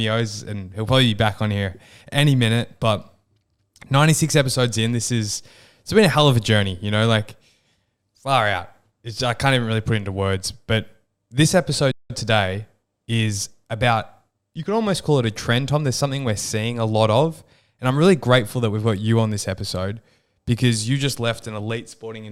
cameos and he'll probably be back on here any minute. But 96 episodes in, this is it's been a hell of a journey, you know, like far out. It's, I can't even really put into words, but this episode today is about you could almost call it a trend, Tom. There's something we're seeing a lot of, and I'm really grateful that we've got you on this episode because you just left an elite sporting